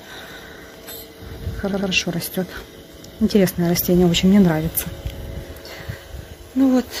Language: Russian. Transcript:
Хорошо растет. Интересное растение, очень мне нравится. Ну вот,